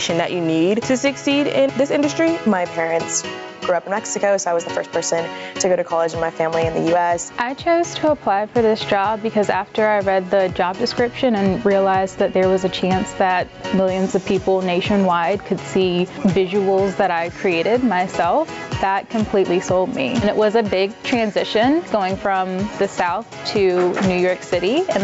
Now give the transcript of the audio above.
that you need to succeed in this industry. My parents grew up in Mexico, so I was the first person to go to college in my family in the US. I chose to apply for this job because after I read the job description and realized that there was a chance that millions of people nationwide could see visuals that I created myself, that completely sold me. And it was a big transition going from the South to New York City in